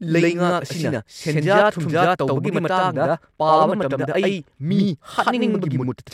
ꯂꯩꯉꯥꯛ ꯑꯁꯤꯅ ꯁꯦꯟꯖꯥ-ꯊꯨꯝꯖꯥ ꯇꯧꯕꯒꯤ ꯃꯇꯥꯡꯗ ꯄꯥꯕ ꯃꯇꯝꯗ ꯑꯩ ꯃꯤ ꯍꯥꯠꯅꯤꯡꯕꯒꯤ ꯃꯨꯗꯇ